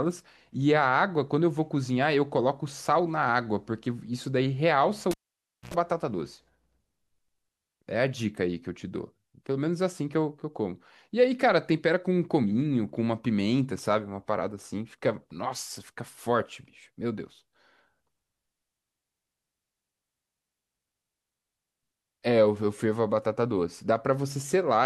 E a água, quando eu vou cozinhar, eu coloco sal na água, porque isso daí realça o batata doce. É a dica aí que eu te dou. Pelo menos é assim que eu, que eu como. E aí, cara, tempera com um cominho, com uma pimenta, sabe? Uma parada assim. Fica. Nossa, fica forte, bicho. Meu Deus. É, eu, eu fervo a batata doce. Dá pra você selar